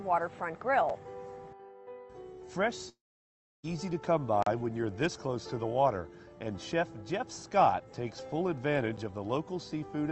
Waterfront Grill. Fresh easy to come by when you're this close to the water, and Chef Jeff Scott takes full advantage of the local seafood